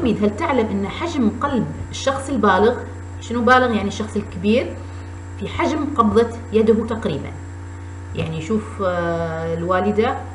التلميذ هل تعلم أن حجم قلب الشخص البالغ شنو بالغ يعني الشخص الكبير في حجم قبضة يده تقريبا يعني شوف آه، الوالدة